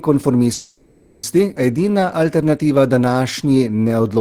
konformisti, edina alternativa današnji